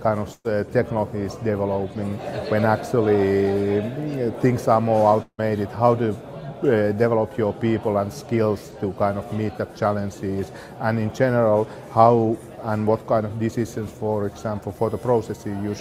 kind of uh, technology is developing, when actually uh, things are more automated, how do uh, develop your people and skills to kind of meet the challenges and in general how and what kind of decisions for example for the processes you should